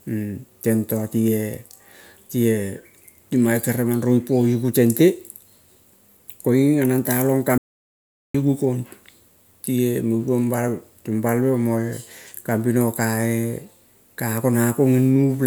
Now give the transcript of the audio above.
tento ti-e ti-e mange kere manrovi po yugu tente, koing ka nang ta long yugu kong ti-e mo givong balvemo mo-e kambinogo ka-e, ka gona gong ing newpela.